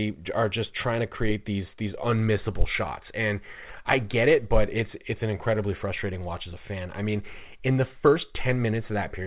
are just trying to create these these unmissable shots. And I get it, but it's it's an incredibly frustrating watch as a fan. I mean, in the first 10 minutes of that period,